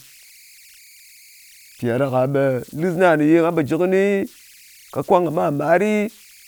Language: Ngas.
Mpì ɗa ɗak-a ɓe lɨs na ne nga pò ji kɨni, ka kwang kɨ mar-màrɨ,